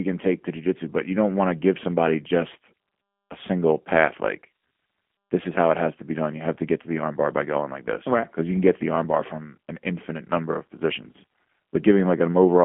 you can take to jujitsu, but you don't want to give somebody just a single path. Like this is how it has to be done. You have to get to the armbar by going like this, right? Because you can get to the armbar from an infinite number of positions, but giving like an overall